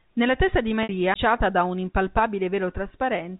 Nella testa di Maria, incorniciata da un impalpabile velo trasparente,